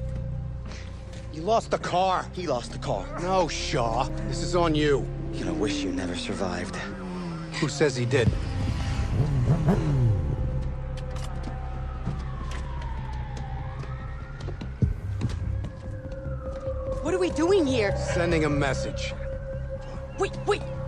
You lost the car. He lost the car. No, Shaw. This is on you. You're gonna wish you never survived. Who says he did? What are we doing here? Sending a message. Wait, wait,